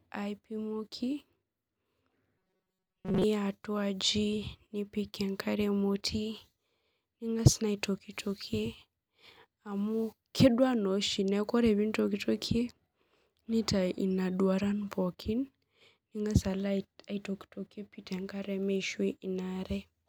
aipimakai, niya atua ajii, nipik enkare emoti, ningas naa aitokitokie amu kedua naa oshi, naaku kore piintokitokie neitai ina duaran pookin, ningas alo aitokitokie te nkare meishoi inaare,